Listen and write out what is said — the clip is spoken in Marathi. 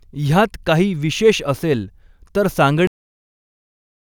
ह्यात काही विशेष असेल तर सांगण्याची